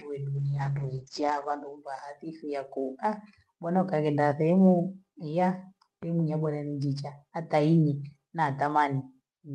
niandulei chawa ndo bahati ifu yaku mbona kalenda ya sehemu ya miniendele njicha hata inipi matamani